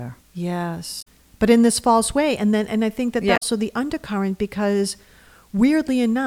Yes. But in this false way. And then and I think that yeah. also the undercurrent because – weirdly